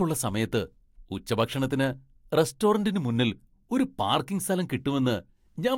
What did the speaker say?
സമയത്ത് ഉച്ചഭക്ഷണത്തിന് റെസ്റ്റോറന്റിന് മുന്നിൽ ഒരു പാർക്കിംഗ് സ്ഥലം കിട്ടുമെന്ന് ഞാൻ